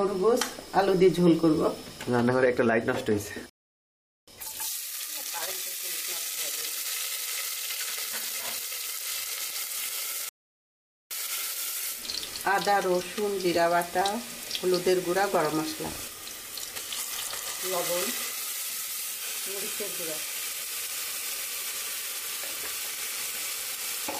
গরু গোস আলু দিয়ে ঝোল করব রান্নাঘরে একটা লাইট নষ্ট হয়েছে আদা রসুন জিরা বাটা হলুদের গুঁড়া গরম মশলা লবণ মরিচের গুঁড়া